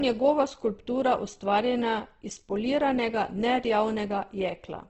njegova skulptura ustvarjena iz poliranega, nerjavnega jekla.